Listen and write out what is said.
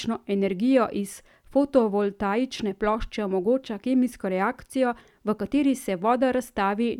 energijo iz fotovoltaične plošče omogoča kemijsko reakcijo, v kateri se voda razstavi